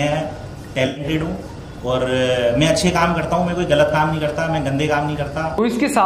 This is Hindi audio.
मैं टैलेंटेड हूँ और मैं अच्छे काम करता हूँ मैं कोई गलत काम नहीं करता मैं गंदे काम नहीं करता और इसके साथ